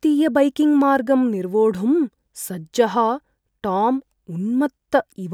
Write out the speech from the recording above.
पर्वतीयबैकिङ्ग्मार्गं निर्वोढुं सज्जः टाम् उन्मत्त